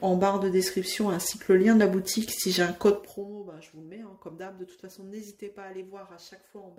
en barre de description, ainsi que le lien de la boutique. Si j'ai un code promo, ben, je vous le mets, hein, comme d'hab. De toute façon, n'hésitez pas à aller voir à chaque fois en